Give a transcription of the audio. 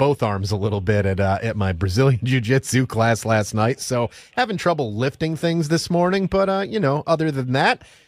both arms, a little bit at uh, at my Brazilian Jiu Jitsu class last night. So having trouble lifting things this morning, but uh, you know, other than that,